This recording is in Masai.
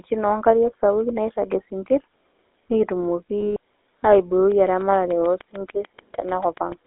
o nkariak sapuki neirag isinkir nekitumoki aiboi eramatare o sinkir tena kop ang.